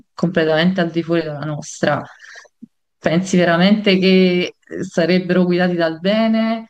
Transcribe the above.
completamente al di fuori dalla nostra. Pensi veramente che sarebbero guidati dal bene